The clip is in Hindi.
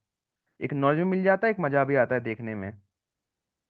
एक नॉलेज भी मिल जाता है एक मजा भी आता है देखने में